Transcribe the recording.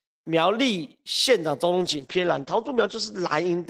苗栗县长周荣景偏蓝。桃竹苗就是蓝营